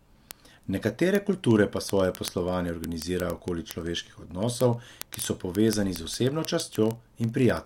Nekatere kulture pa svoje poslovanje organizirajo okoli človeških odnosov, ki so povezani z osebno častjo in